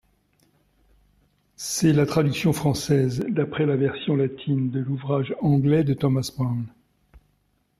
C'est la traduction française, d'après la version latine, de l'ouvrage anglais de Thomas Browne.